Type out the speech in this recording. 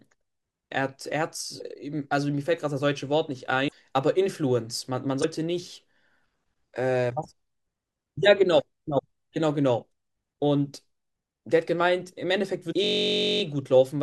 Er hat, er hat, eben- also mir fällt gerade das deutsche Wort nicht ein, aber Influence. Man, man sollte nicht, äh, Was? ja, genau, genau, genau, genau. Und der hat gemeint, im Endeffekt wird eh gut laufen,